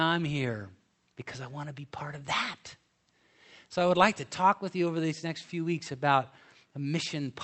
I'm here, because I want to be part of that. So I would like to talk with you over these next few weeks about a mission